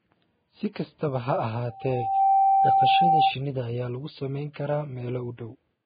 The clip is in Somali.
Si kastaba ha ahaatee, dhaqashada shinnida ayaa lagu samayn karaa meel u dhow